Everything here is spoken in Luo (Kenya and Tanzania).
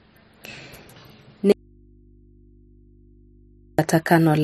Ne kata kano